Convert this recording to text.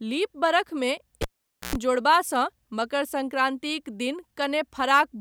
leap बरखमे जोड़बासँ मकर सङ्क्रान्तिक दिन कने फराक